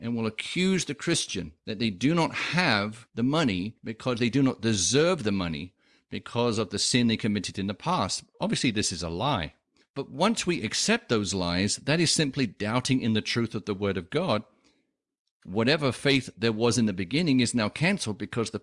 and will accuse the Christian that they do not have the money because they do not deserve the money because of the sin they committed in the past. Obviously, this is a lie. But once we accept those lies, that is simply doubting in the truth of the Word of God whatever faith there was in the beginning is now cancelled because the